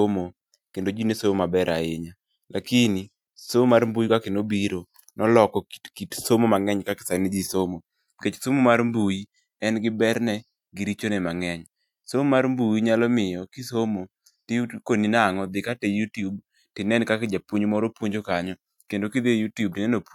somo kendo ji ne somo maber ahinya, lakini somo mar mbui kaka ne biro ne oloko kit somo mang'eny kaka sani ji somo. Nikeh somo mar mbui en gi berne gi richone mang'eny. Somo mar mbui nyalo miyo kisomo to iyudo kikoni nang'o dhi kata e yutube to kineno kaka japuonj moro puonjo kanyo kendo kidhi e yutube to ineno